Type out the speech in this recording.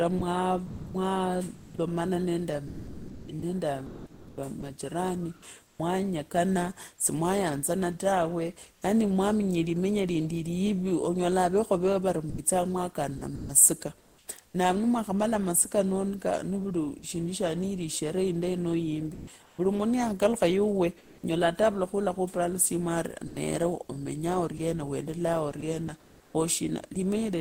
mwamwalomana nende maa nende mochirani, mwenyekana, si mwanyanzana tawe, yaana mwamenya limenya lindi liivi onyola avekha vewuuo vetsaa mwakaanira mumasika na ni mwakhamutu amasika noo nika noo nivuli niiri sherehe indaye nse imbi vuli mundu niyakhokalukha iwuuwe onyola ara avulukhe alakhupiraa lusiuvuu ari neeleva amenyaa oriena weendelea oriena, ooh shina, limenya